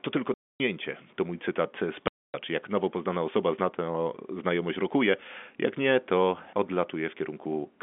to tylko draśnięcie. To mój cytat e, sprawdza, czy jak nowo poznana osoba zna tę znajomość rokuje, jak nie, to odlatuje w kierunku